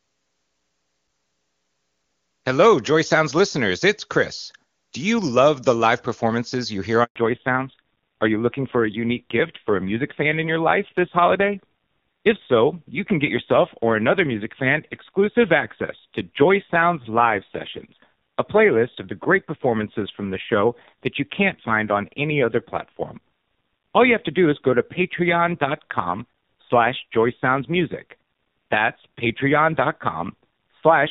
Hello, Joy Sounds listeners. It's Chris. Do you love the live performances you hear Joy Sounds? Are you looking for a unique gift for a music fan in your life this holiday? If so, you can get yourself or another music fan exclusive access to Joy Sounds live sessions, a playlist of the great performances from the show that you can't find on any other platform. All you have to do is go to patreon.com slash joysoundsmusic. That's patreon.com slash